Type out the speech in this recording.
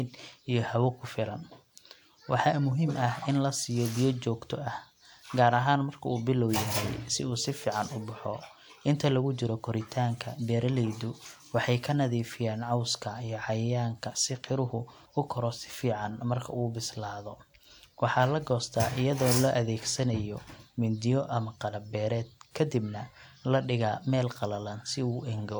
iyo hawo ku filan. Waxaa muhiim ah in la siiyo biyo joogto ah, gaar ahaan marka uu bilow yahay, si uu si fiican u baxo. Inta lagu jiro koritaanka, beeraleydu waxay ka nadiifiyaan cawska iyo cayayaanka si qiruhu u koro si fiican. Marka uu bislaado, waxaa la goostaa iyadoo la adeegsanayo mindiyo ama qalab beereed, kadibna la dhigaa meel qalalan si uu u engo'o.